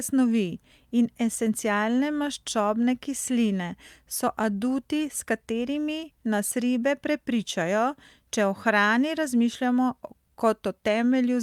snovi in esencialne maščobne kisline so aduti s katerimi nas ribe prepričajo, če o hrani razmišljamo kot o temelju